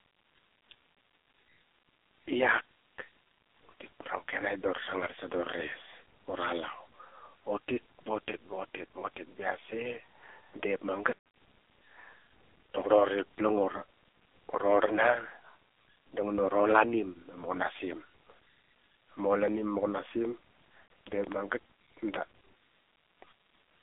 yak i utit mra ma kenayi da vra sangarl sa da ura alau. Utitba utit ba utit ba yase diip magat da qurlluri ut plang ura aralana da ngana ura olanim ama qunasim. Ura danim aa maqunasim i